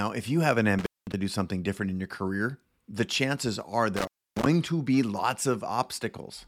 if you have an ambition to do something different in your career, the chances are there going to be lots of obstacles.